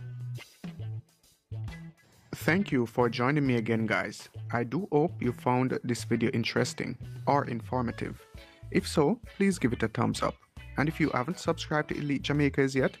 Thank you for joining me again guys. I do hope you found this video interesting or informative. If so, please give it a thumbs up. And if you haven't subscribed to Elite Jamaica yet,